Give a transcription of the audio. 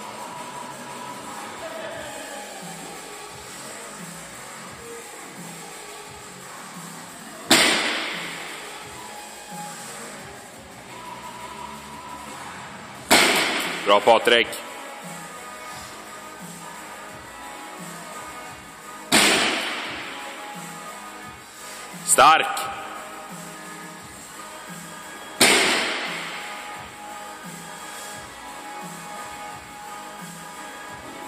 Bra Patrik! Stark!